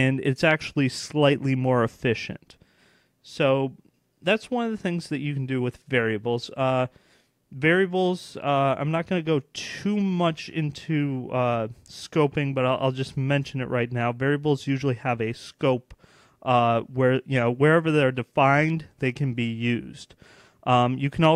and it's actually slightly more efficient. So that's one of the things that you can do with variables. Uh, variables, uh, I'm not going to go too much into uh, scoping, but I'll, I'll, just mention it right now. Variables usually have a scope uh, where you know wherever they're defined, they can be used. Um, you can